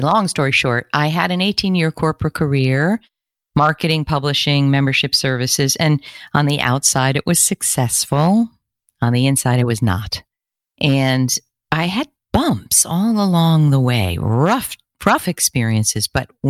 long story short, I had an 18 year corporate career, marketing, publishing, membership services. And on the outside, it was successful. On the inside, it was not. And I had bumps all along the way, rough, rough experiences. But